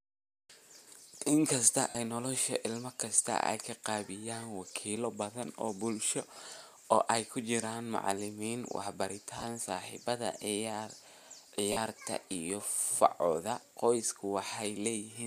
Inkasta oo nolosha ilmo kasta ay qaabeeyaan wakiilo badan oo bulsho oo ay ku jiraan macalimiin, warbaahinta, saaxiibada ciyaarta iyo facooda, qoysku waxay leeyihiin